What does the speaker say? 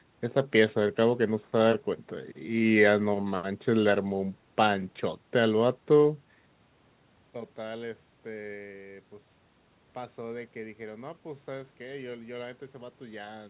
esta pieza, al cabo que no se va a dar cuenta. Y a no manches, le armó un panchote al vato. Total, este, pues pasó de que dijeron, no, pues sabes qué, yo, yo la neta ese vato ya